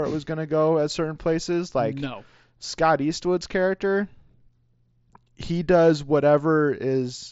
it was going to go at certain places. Like no. Scott Eastwood's character, he does whatever is